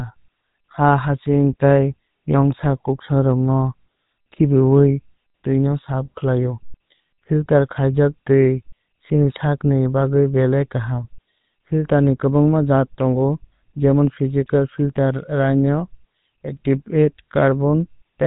haa haaching tei yong sak kuksa no khibiwui twui no saaf khai o. Filter khaijak twui chini sakni bagwui belai kaham. Filter ni kwbangma jaat tongo jemon physical filtraion activated carbo tei